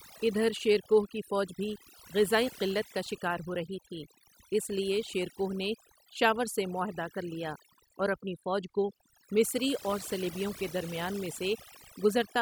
ادھر شیر کوہ کی فوج بھی غذائی قلت کا شکار ہو رہی تھی اس لیے شیر کوہ نے شاور سے محاہدہ کر لیا اور اپنی فوج کو مصری اور صلیبوں کے درمیان میں سے گزرتا